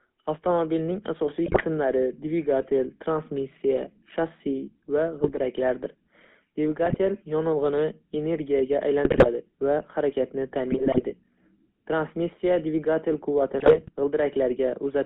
Avtomobilning asosiy qismlari dvigatel, transmissiya, shassi va g'ildiraklardir. Dvigatel yonilg'ini energiyaga aylantiradi va harakatni ta'minlaydi. Transmissiya dvigatel quvvatini g'ildiraklarga